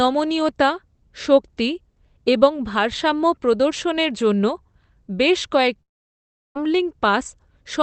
নমনীয়তা, শক্তি এবং ভারসাম্য প্রদর্শনের জন্য বেশ কয়েকটি টাম্বলিং পাস